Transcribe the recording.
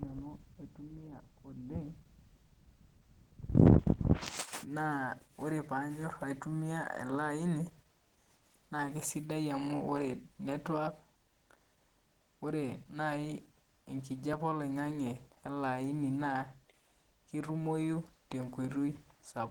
nanu aitumia oleng' naa ore paanyorr aitumia ele aini naa kesidai oleng' amuu ore network oree nayii enkihape oloing'ang'e ele aini naa ketumoyu tee nkoitoi